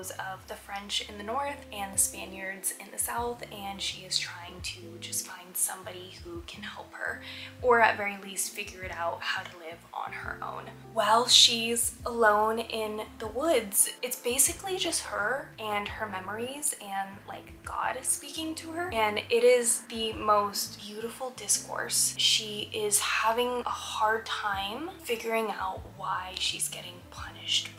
of the French in the north and the Spaniards in the south, and she is trying to just find somebody who can help her, or at very least figure it out how to live on her own. While she's alone in the woods, it's basically just her and her memories and like God speaking to her, and it is the most beautiful discourse. She is having a hard time figuring out why she's getting punished